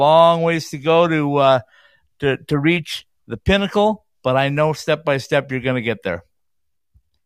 long ways to go to uh, to to reach the pinnacle. But I know step by step you're going to get there.